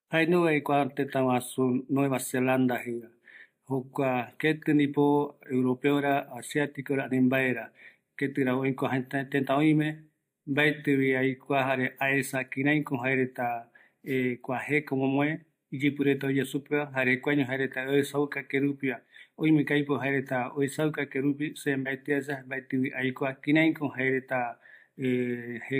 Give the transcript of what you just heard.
Kua jaenungavi kua tëtä aikuaa ketɨko oikoreta va, mbaetɨ aesa, aikua kɨraɨko jaereta jeko omomoe ijɨpɨ reta oeya supe retava, ëreï oïmeko aipo oesauka kerupi